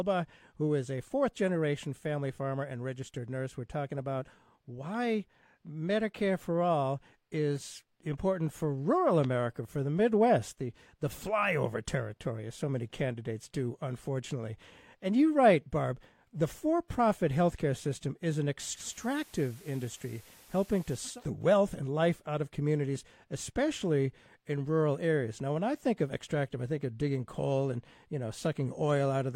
Kalbach, who is a fourth generation family farmer and registered nurse. We're talking about why Medicare for All is important for rural America, for the Midwest, the, the flyover territory, as so many candidates do, unfortunately. And you write, Barb, the for profit healthcare system is an extractive industry, helping to suck the wealth and life out of communities, especially in rural areas. Now, when I think of extractive, I think of digging coal and you know sucking oil out of